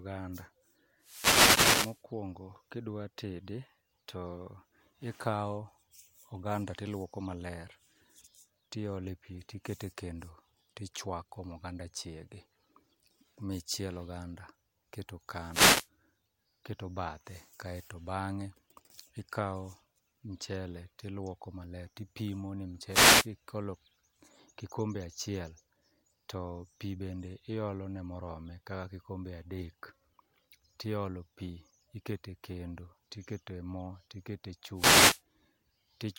oganda. Koro mokwongo kidwa tede to ikawo oganda tilwoko maler tiole pi tikete kendo tichwako moganda chiegi, michiel oganda iketo kando, iketo bathe. Kaeto bang'e ikawo mchele tilwoko maler tipimo i mchele kikolo kikombe achiel, to pi bede iolone morome kaka kikombe adek. Tiolo pi ikete kendo tiketo e mo, tikete chumbi,